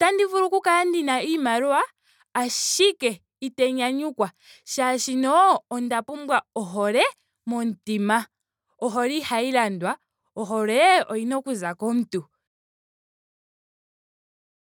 otandi vulu oku kala ndina iimaliwa. ashike ite nyanyukwa. shaashino onda pumbwa ohole momutima. Ohole ihayi landwa. ohole oyina okuza komuntu.